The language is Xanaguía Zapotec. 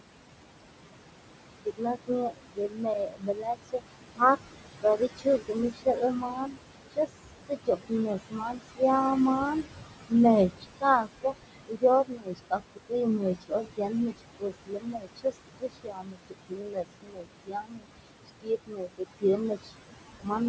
X̱iꞌk nak be lëkxe pat bela ichugdama xiꞌl man xnuse c̲h̲oꞌbnis man sia man, mec̲h̲ xkakga yor mec̲h̲ gakda gwiy mec̲h̲ or giend mec̲h̲ gus lo mec̲h̲ xnuse xia mec̲h̲ c̲h̲oꞌbnis mec̲h̲ sia mec̲h̲ xgib mec̲h̲ diꞌt yu mec̲h̲ man